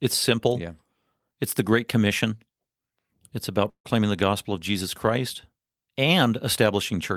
it's simple. Yeah. It's the Great Commission. It's about proclaiming the gospel of Jesus Christ and establishing